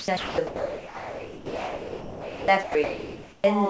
until the left already then